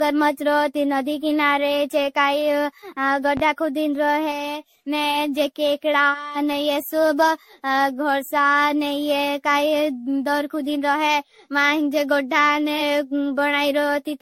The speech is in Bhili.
मगरमच्रो ती नदी किनारे जे काई गोड़्डा कुदिन लोहे। जे केकड़ा ने ये सूब घोर सा ने ये काई दोर कुदिन लोहे मां जे गोड़्डा ने बनाई। रो ती